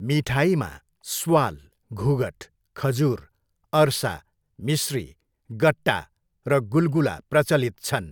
मिठाईमा स्वाल, घुघुट, खजुर, अरसा, मिश्री, गट्टा र गुलगुला प्रचलित छन्।